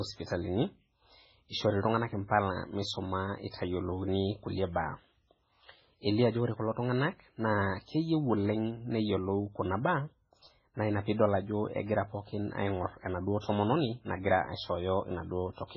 osipitalini nishori iltungana mpala misuma itayiolouni kuna baa. Elio ajo ore kulo tungana naa keyieu ooleng neyiolou kuna baa na ina pee idol ajo egira pooki ningor enaduo tomononi nagira aishooyo inaduo